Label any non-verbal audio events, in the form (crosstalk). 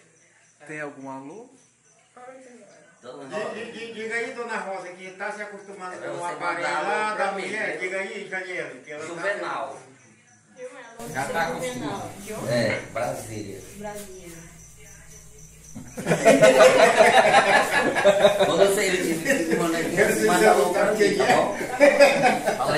Tem algum alô? Diga, aí, dona Rosa, que está se acostumando é, com o aparelho lá da mulher. Mim, né? diga aí, Janiele. Tá- Juvenal. Já está é acostumado. É, Brasília. Brasília. (laughs) Quando eu sei, ele disse que mandou alô pra mim, tá bom? aí,